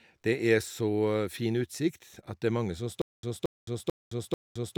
Det er så fin utsikt at det er mange som tar